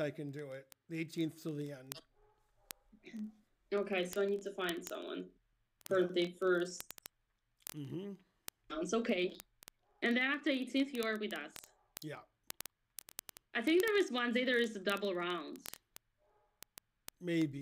I can do it. The 18th till the end. Okay, so I need to find someone for yeah. the first. Mm-hmm. Sounds okay. And then after 18th, you are with us. Yeah. I think there is one day there is a double round. Maybe,